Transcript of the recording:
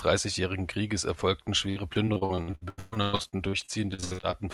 Dreißigjährigen Krieges erfolgten schwere Plünderungen und die Bewohner mussten durchziehende Soldaten